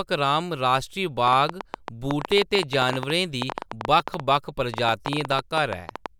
बलफकराम राश्ट्री बाग बूह्‌टें ते जानवरें दी बक्ख-बक्ख प्रजातियें दा घर ऐ।